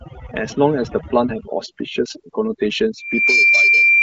as long as the plants have auspicious connotations people will buy them